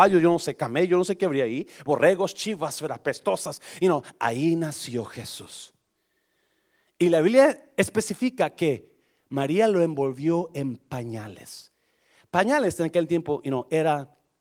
caballos, yo no sé, yo no sé qué habría ahí, borregos, chivas, pestosas. You know, ahí nació Jesús. Y la Biblia especifica que María lo envolvió en pañales pañales en aquel tiempo, you know, eran